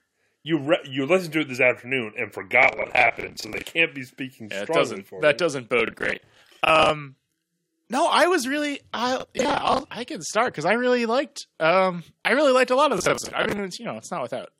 you re- you listened to it this afternoon and forgot what happened, so they can't be speaking yeah, strongly doesn't, for that. Doesn't bode great. Um, no, I was really, uh, yeah, I'll, i can start because I really liked, um, I really liked a lot of this episode. I mean, it's you know, it's not without